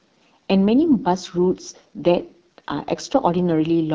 and many bus routes that are extraordinarily long